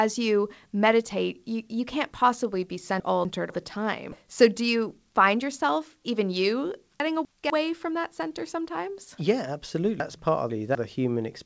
as you meditate, you, you can't possibly be centered all the time. So, do you find yourself, even you, getting away from that center sometimes? Yeah, absolutely. That's part of the human